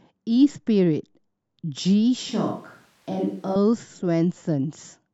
Espirit G Shock and Earl's Swensens